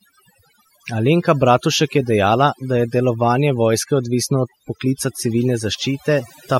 Alenka Bratušek je dejala, da je delovanje vojske odvisno od vpoklica Civilne zaščite, ta